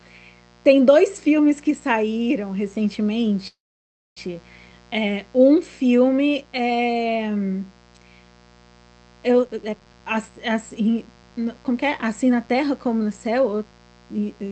Tem dois filmes que saíram recentemente. É, um filme é. Eu, é as- assim, como que é? Assim na terra como no céu, ou e-